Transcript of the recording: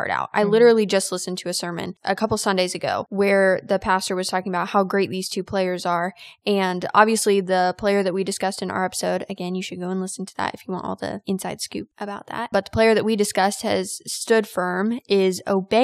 part out. I mm-hmm. literally just listened to a sermon a couple Sundays ago where the pastor was talking about how great these two players are. And obviously, the player that we discussed in our episode, again, you should go and listen to that if you want all the inside scoop about that. But the player that we discussed has stood firm, is obeying